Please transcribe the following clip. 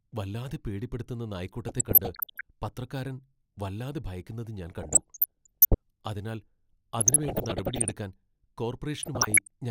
വല്ലാതെ പേടിപ്പെടുത്തുന്ന നായ്ക്കൂട്ടത്തെ കണ്ട് പത്രക്കാരൻ വല്ലാതെ ഭയക്കുന്നത് ഞാൻ കണ്ടു. അതിനാൽ അതിനുവേണ്ട നടപടിയെടുക്കാൻ കോർപ്പറേഷനുമായി